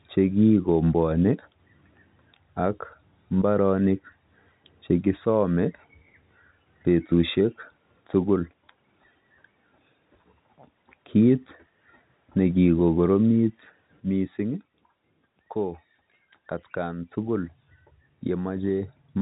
chekikombuoni ak mbarenik chekisome betushek tugul kit nekikoromit misingi ko atkan tugul yemoche